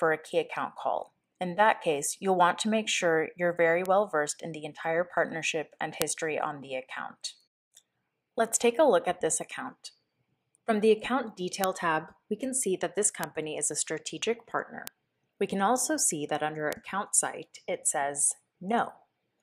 for a key account call. In that case, you'll want to make sure you're very well versed in the entire partnership and history on the account. Let's take a look at this account. From the Account Detail tab, we can see that this company is a strategic partner. We can also see that under account site, it says no,